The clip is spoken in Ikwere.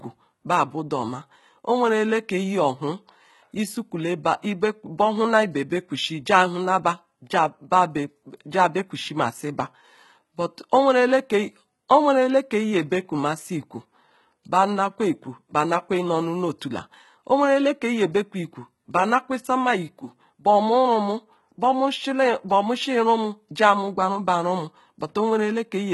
obekule owee aleke nye-ebekamasi iku bah nakwesuma iku omuru-umu beh mushi muru bah ngwarula